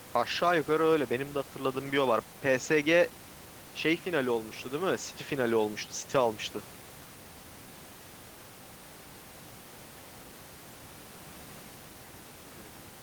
aşağı yukarı öyle. Benim de hatırladığım bir o var. PSG şey finali olmuştu değil mi? City finali olmuştu. City almıştı. City'dir büyük ihtimalle